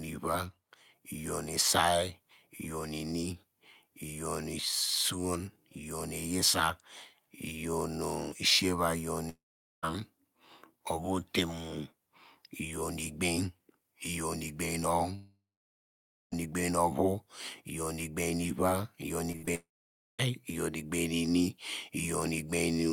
nu ivi, iyow nu say, iyow nu ini, iyow nu suwon, iyow mu yisa, iyow nu siyeva, iyow nu inuman ovu ote mu iyow nu egbany, iyow nu egbany nu egbany nu ovu, iyow nu egbany nu ivi iyow nu egbany saý iyow nu egbany nu ini iyow nu egbany